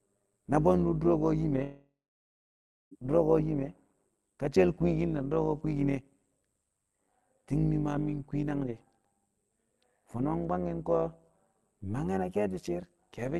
na bwe̱ndu̱ du̱ro̱ ko̱ yim e̱ du̱ro̱ ko̱ yim e̱ na she̱l kwiikin du̱ro̱ kwiikine ti̱ng mi̱ ma mi̱ kwii nang shi̱ fo̱no̱ bwangki̱n ko̱ mi̱ mangke̱ na ke̱e̱shi̱ shi̱i̱r ke̱e̱bi̱